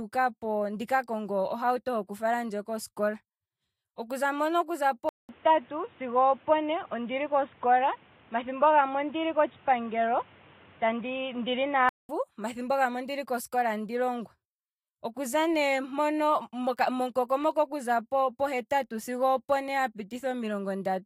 nduuka popate ndika konge ohawuto hoku falandje kosikola, okuza mpoka pohetatu, sigo opone, ondili kosikola, omathimbo gamwe ondili kotshipangelo ndili naavu, omathimbo gamwe ondili kosikola andi longwa, okuza ne mpono momukokomoko okuza pohetatu sigo opone ha pititha omilongo ndatu